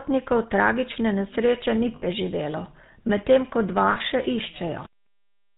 potnikov tragične nesreče ni preživelo, medtem ko dva še iščejo.